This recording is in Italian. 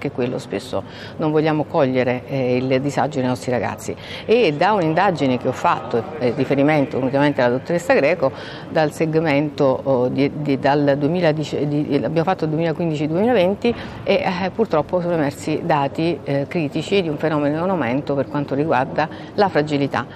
che quello spesso non vogliamo cogliere eh, il disagio dei nostri ragazzi e da un'indagine che ho fatto, riferimento unicamente alla dottoressa Greco, dal segmento oh, di, di, dal 2010, di, abbiamo fatto 2015-2020 e eh, purtroppo sono emersi diversi dati eh, critici di un fenomeno in aumento per quanto riguarda la fragilità